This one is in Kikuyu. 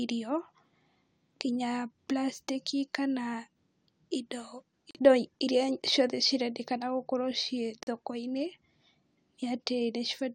irio nginya prastĩki kana indo iria ciothe cirendekana gũkorwo ciĩ thokoinĩ nĩatĩ nĩcibatiĩ